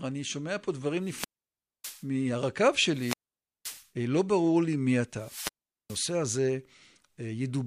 אני שומע פה דברים מהרקב שלי, אה, לא ברור לי מי אתה. הזה אה, ידובר